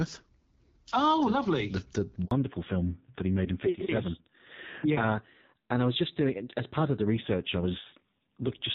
Earth. Oh, the, lovely. The, the, wonderful film that he made in 57. Yeah. Uh, and I was just doing, as part of the research, I was look just